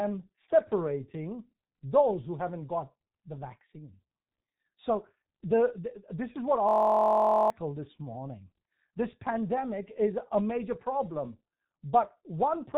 am separating those who haven't got the vaccine. So, the, the this is what I tackle this morning. This pandemic is a major problem but one